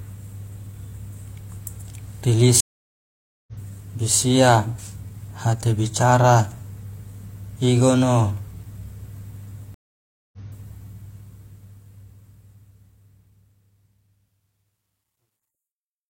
Tiliso bisia hate bicara igono